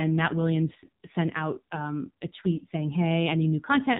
matt williams sent out um, a tweet saying hey any new content